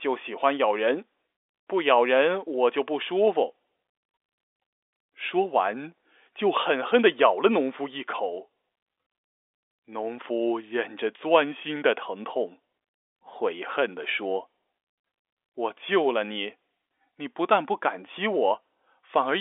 就喜欢咬人，不咬人我就不舒服。”说完，就狠狠的咬了农夫一口。农夫忍着钻心的疼痛，悔恨的说。我救了你，你不但不感激我，反而